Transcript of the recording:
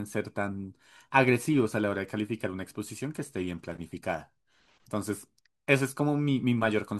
ser tan agresivos a la hora de calificar una exposición que esté bien planificada. Entonces, ese es como mi, mi mayor